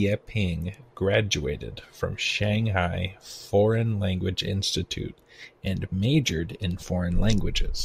Yeping graduated from Shanghai Foreign Language Institute and majored in foreign languages.